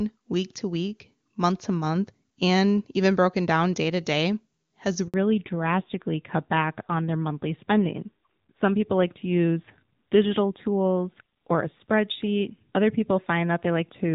week to week, month to month, and even broken down day to day has really drastically cut back on their monthly spending. Some people like to use digital tools or a spreadsheet. Other people find that they like to